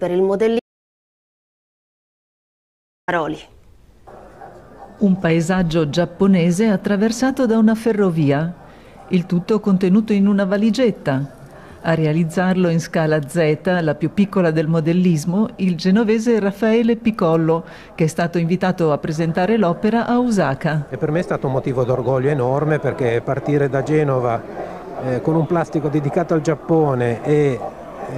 per il modellismo Zapparoli. Un paesaggio giapponese attraversato da una ferrovia, il tutto contenuto in una valigetta. A realizzarlo in scala Z, la più piccola del modellismo, il genovese Raffaele Piccollo, che è stato invitato a presentare l'opera a Osaka. E per me è stato un motivo d'orgoglio enorme perché partire da Genova eh, con un plastico dedicato al Giappone e